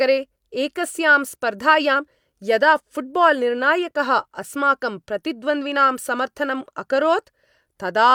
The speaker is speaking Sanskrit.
एकस्यां स्पर्धायां यदा फ़ुट्बाल्निर्णायकः अस्माकं प्रतिद्वन्द्विनां समर्थनम् अकरोत् तदाहं